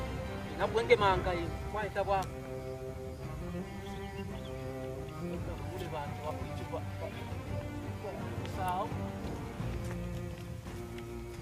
na kwenge cái kwaita bwa quay bantu wakwichibwa sao